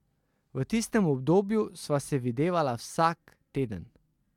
V tistem obdobju sva se videvala vsak teden.